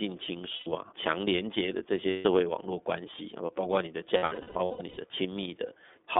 近亲疏啊、强连接的这些社会网络关系，包括你的家人、包括你的亲密的好